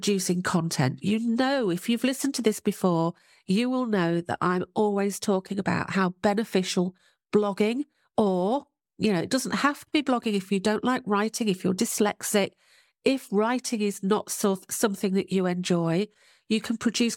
producing content. You know, if you've listened to this before, you will know that I'm always talking about how beneficial blogging or, you know, it doesn't have to be blogging if you don't like writing, if you're dyslexic, if writing is not so, something that you enjoy, you can produce